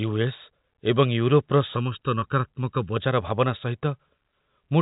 US. ଏବଂ ୟୁରୋପର ସମସ୍ତ ନକାରାତ୍ମକ ବଜାର ଭାବନା ସହିତ ମୁଁ